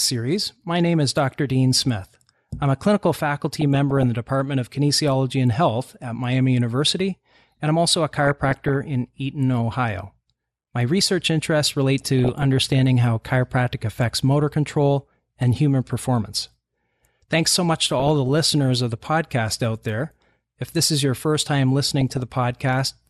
Series. My name is Dr. Dean Smith. I'm a clinical faculty member in the Department of Kinesiology and Health at Miami University, and I'm also a chiropractor in Eaton, Ohio. My research interests relate to understanding how chiropractic affects motor control and human performance. Thanks so much to all the listeners of the podcast out there. If this is your first time listening to the podcast,